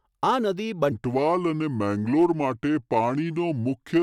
આ નદી બંટવાલ અને મેંગ્લોર માટે પાણીનો મુખ્ય